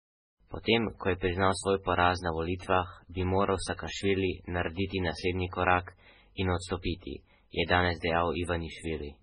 Potem ko je priznal svoj poraz na volitvah, bi moral Sakašvili narediti naslednji korak in odstopiti, je danes dejal Ivanišvili.